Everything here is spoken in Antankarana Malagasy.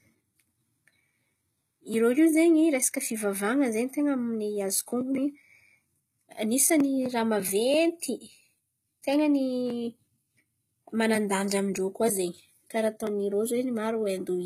irô io zen̈y resaka fivavahan̈a zen̈y ten̈a ny azoko onon̈o anisany raha maventy ten̈a ny manan-danja amin-drô koa zen̈y. Karà ataony irô zen̈y maro